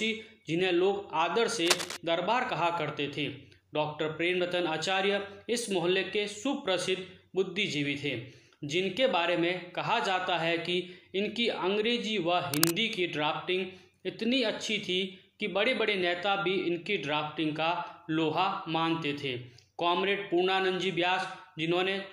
जिन्हें लोग आदर से दरबार कहा करते थे डॉक्टर प्रेम रतन आचार्य इस मोहल्ले के सुप्रसिद्ध बुद्धिजीवी थे जिनके बारे में कहा जाता है कि इनकी अंग्रेजी व हिंदी की ड्राफ्टिंग इतनी अच्छी थी कि बड़े बड़े नेता भी इनकी ड्राफ्टिंग का लोहा मानते थे कॉमरेड पूर्णानंद जी व्यास जिन्होंने